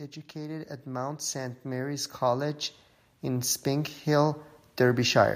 educated at Mount Saint Mary's College in Spinkhill, Derbyshire.